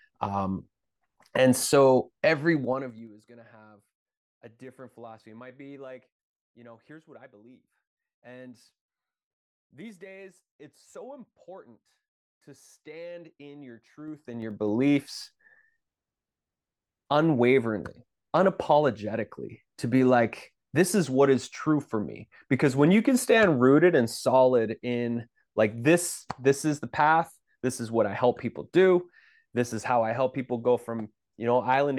um, and so every one of you is going to have a different philosophy. It might be like, you know, here's what I believe. And these days, it's so important to stand in your truth and your beliefs unwaveringly, unapologetically, to be like, this is what is true for me. Because when you can stand rooted and solid in like this, this is the path, this is what I help people do, this is how I help people go from you know, island